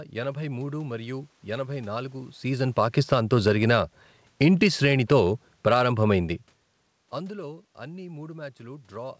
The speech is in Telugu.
ఎనభై మూడు మరియు ఎనభై నాలుగు సీజన్ పాకిస్తాన్తో జరిగిన ఇంటి శ్రేణితో ప్రారంభమైంది, అందులో అన్ని మూడు మ్యాచ్లు డ్రా